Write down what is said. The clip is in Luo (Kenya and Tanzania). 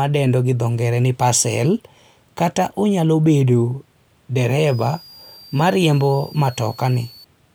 mawadendo gi dho ngere ni pasel kata onyalo bedo dereba mariembo matokani